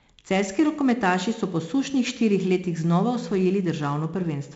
Celjski rokometaši so po sušnih štirih letih znova osvojili državno prvenstvo.